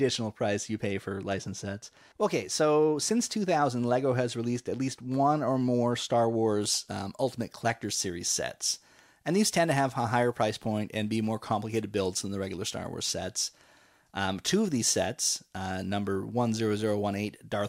additional price you pay for license sets. Okay, so since 2000, LEGO has released at least one or more Star Wars um, Ultimate Collector Series sets. And these tend to have a higher price point and be more complicated builds than the regular Star Wars sets. Um, two of these sets, uh, number 10018 Darth